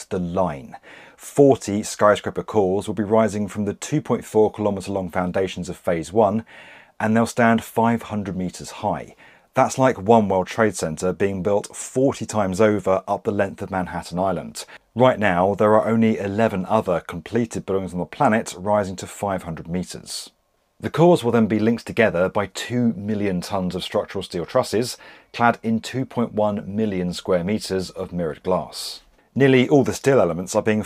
the line. 40 skyscraper cores will be rising from the 2.4 kilometre long foundations of phase one and they'll stand 500 metres high. That's like one World Trade Center being built 40 times over up the length of Manhattan Island. Right now, there are only 11 other completed buildings on the planet rising to 500 metres. The cores will then be linked together by 2 million tonnes of structural steel trusses, clad in 2.1 million square metres of mirrored glass. Nearly all the steel elements are being